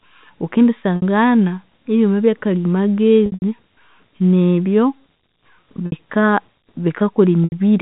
ghukendisangana ebyuma ebyakalimagezi nibyo bika bikakolha emibiri